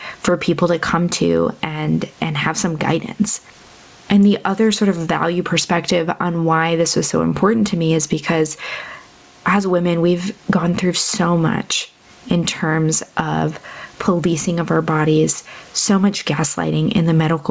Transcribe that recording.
for people to come to and and have some guidance. And the other sort of value perspective on why this was so important to me is because as women, we've gone through so much in terms of policing of our bodies, so much gaslighting in the medical